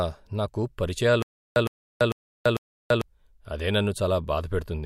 నాకు పరిచయాలున్నాయి అదే నన్ను చాలా బాధ పెడుతుంది.